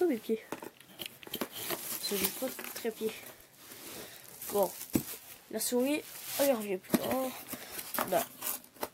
temps mes pieds Je j'ai pas de trépied. Bon, la souris, elle revient plus tard. Bah.